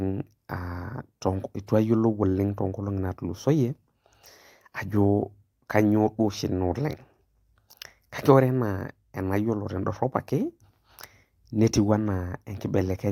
oleng' eitu ayiolou oleng' to inoolong'i naatulusoiye, ajo kainyoo dooshi Ina oleng' kake ore enayiolo tendorop ake netiu anaa enkibelekenya